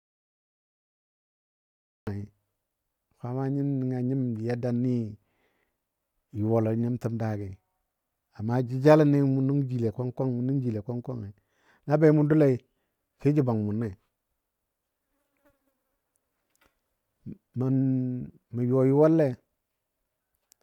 kwangi, kwaama nyim nənga nyim yadda ni yʊwalo nyimtəm daagi amma jəjalənni mu nʊng jele kwang kwang mu nəjile kwang kwangi amma na be mu doule sai jə bwang munle. Mə yuwa yuwal le